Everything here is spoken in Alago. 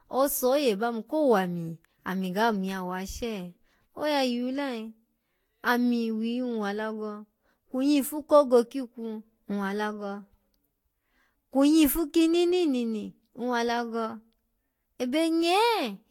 Ose oye ba yinu ko wani, ami ga miya washe oya yiwu lo ai ami wiyun wa alago kwin yifu kogo kikwu, nwwa alago kwun yifu kinini inini nwwa alago ebe nye